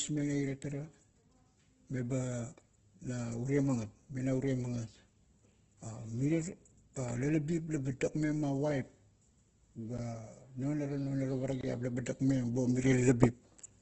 na irie tara, meba na, urie mavismeng na irie tara, meba na, urie magat, mena urie magat. Mirie lalabip laba dakmeng ma uap, ga non ara, non parakiap laba dakmeng bo mirie lalabip